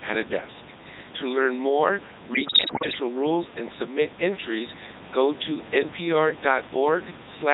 at a desk. To learn more, read the official rules and submit entries, go to npr.org slash